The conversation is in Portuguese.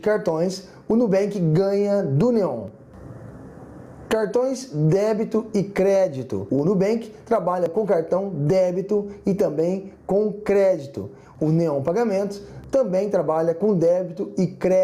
cartões o Nubank ganha do Neon. Cartões débito e crédito. O Nubank trabalha com cartão débito e também com crédito. O Neon Pagamentos também trabalha com débito e